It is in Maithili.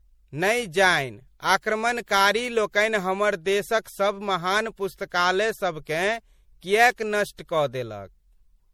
नै जानि आक्रमणकारी लोकनि हमर देशक सभ महान पुस्तकालय सब केँ किएक नष्ट कऽ देलक ।